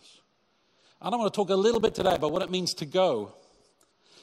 And I want to talk a little bit today about what it means to go.